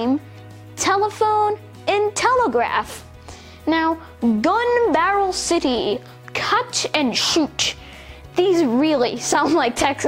telephone, and telegraph. Now, gun barrel city, cut and shoot. These really sound like Texas,